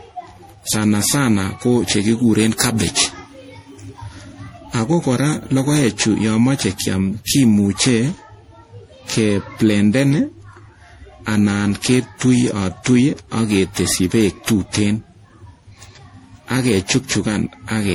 sansana ko che kikure cabbage. Ako kora logoechu yan kimache keam kimucu keblendan anan ketuiatui ak keteschi peek tuteen ak kechukchukan ak